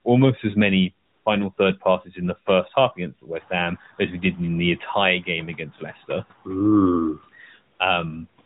almost as many final third passes in the first half against West Ham as we did in the entire game against Leicester. Um,